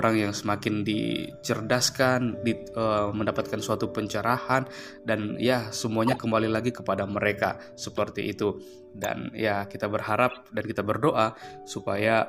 orang yang semakin dicerdaskan, di, eh, mendapatkan suatu pencerahan dan ya semuanya kembali lagi kepada mereka seperti itu. Dan ya kita berharap dan kita berdoa supaya